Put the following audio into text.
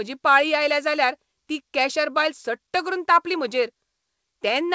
पाळी आयली जाल्यार ती कॅशर बायल सट्ट करून तापली म्हजेर. तेन्ना